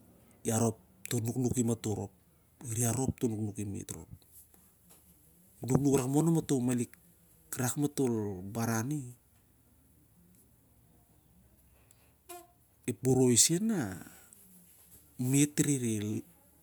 reh arop toh nuknukim me't rop. Nunuk rak moh na matoh rak matol baran i- ep boroi sen nah me't rehreh